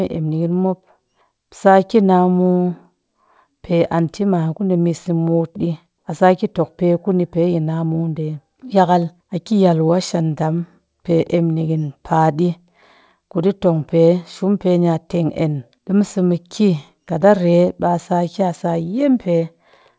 emnikinmu mop. Sa ki namu pe anti man ku dɨ nimis ni mut di a sa ki tokpe kuni pe yi namu ɗe. Yakal a ki yalwa shandam pe emnikin pa ɗi ku ɗi tong pe, shum pe nya tengen, ɗimɨ sa mɨ ki, kat a rye mba sa ki mba sa yem pe